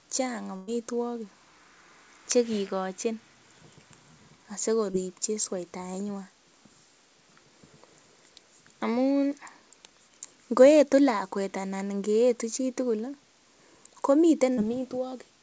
chang amitwogik che kigochin asikoripchi sweitaenywan. Amun ngoetu lakwet anan ngeyetu chitugul komiten amitwogik